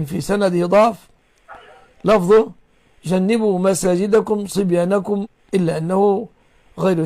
في سنده ضعف لفظه جنبوا مساجدكم صبيانكم إلا أنه غير